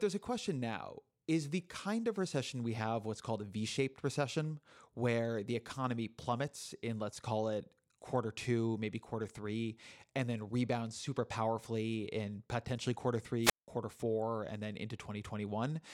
there's a question now is the kind of recession we have what's called a V shaped recession, where the economy plummets in, let's call it, quarter two, maybe quarter three, and then rebound super powerfully in potentially quarter three, quarter four, and then into 2021.